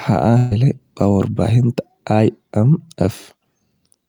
"Waxa aan helay waa warbixinta IMF.